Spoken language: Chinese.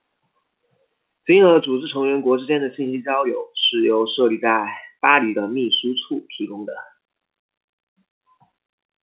经合组织成员国之间的信息交流是由设立在巴黎的秘书处提供的。